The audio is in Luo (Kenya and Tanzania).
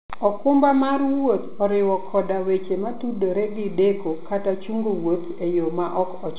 okumba mar wuoth oriwo koda weche motudore gi deko kata chungo wuoth e yo ma ok